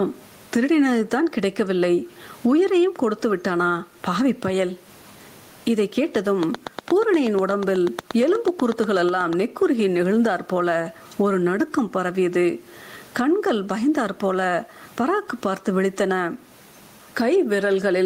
திருடினது தான் கிடைக்கவில்லை உயிரையும் கொடுத்து விட்டானா பாவி பயல் இதை கேட்டதும் பூரணியின் உடம்பில் எலும்பு குருத்துகளெல்லாம் நெக்குருகி நெகிழ்ந்தாற் போல ஒரு நடுக்கம் பரவியது கண்கள் பயந்தாற் போல பராக்கு பார்த்து விழித்தன கை விரல்களில்